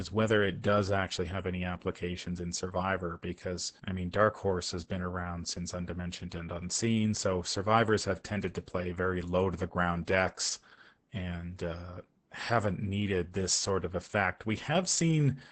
is whether it does actually have any applications in Survivor because I mean Dark Horse has been around since Undimensioned and Unseen, so survivors have tended to play very low to the ground decks and uh, haven't needed this sort of effect. We have seen